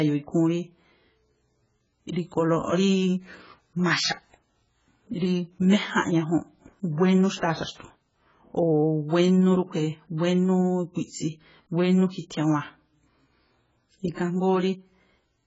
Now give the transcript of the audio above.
nda̱yo̱o̱ ikhúún rí kolóo̱, ríí maxaꞌ. Rí méjánꞌ ñajuunꞌ, buénú xtáa̱ xaxtu. O̱ buénú rúꞌkhui̱, buénú ikui̱tsi, buénú jithiawaa̱. Ikhaa jngóó rí